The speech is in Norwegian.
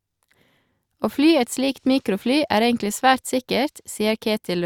- Å fly et slikt mikrofly er egentlig svært sikkert, sier Ketil